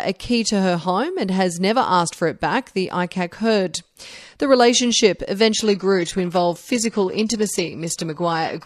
a key to her home and has never asked for it back, the ICAC heard. The relationship eventually grew to involve physical intimacy, Mr. Maguire